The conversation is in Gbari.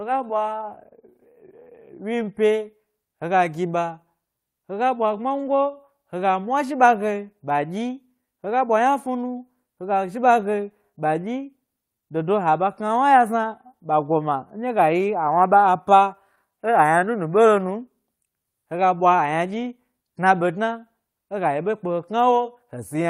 hega ɓwa a wyim pye, hega giɓa he ga ɓwa gbmango hega mwa zhi ɓa ge ɓa dyi hega yna fnum hega zhi ɓa ge ɓa dyi dodo ha ɓa kna wna ya zna ɓa goma nɗye e gayi awna ɓa apa e a yna nu nu ɓe loo nu m, hega ɓwa ayna ɗyi tna ɓe dna eyi ɓe kpe he kna wo he si